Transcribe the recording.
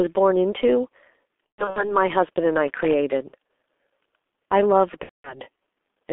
was born into, and the one my husband and I created. I love